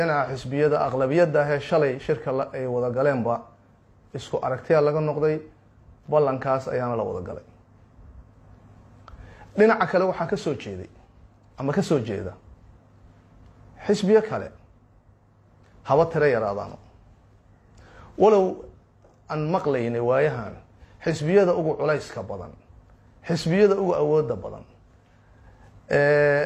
dhinaca xisbiyada aqlabiyadda ahee shalay shirka ay wada galeenba isku aragtiya laga noqday ballankaas ayaana la wada galay dhinaca kale waxaa ka soo jeeday ama ka soo jeeda xisbiyo kale haba tiro yaraadaano walow aan maqlayna waayahan xisbiyada ugu culayska badan xisbiyada ugu awooda badan